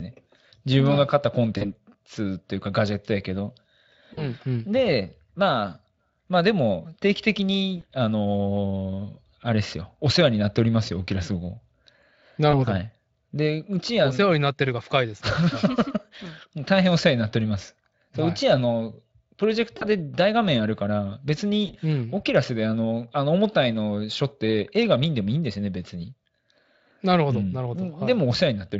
よね。自分が買ったコンテツっていうかガジェットやけど。ん、うん、で、まあ、まあでも、定期的に、あのー、あれっすよ。お世話になっておりますよ、オキュラス号。など。はいで、うちやお世話になってるが深いですね。大変お世話になっております。はい、うちあの、プロジェクタで大画面あるから、別に、オキュラスであの、あの重たいの書って映画見んでもいいんですよね、別に。なるほど、うん、なるほど、でもお世話になってお